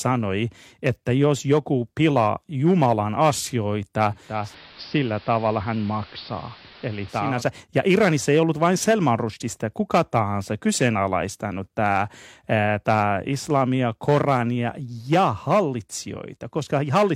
sanoi, että jos joku pilaa Jumalan asioita, sillä tavalla hän maksaa. Eli tämä on sinänsä, ja Iranissa ei ollut vain Selman Rushdista, kuka tahansa kyseenalaistanut tämä, tämä islamia, Korania ja hallitsijoita, koska hallitsijat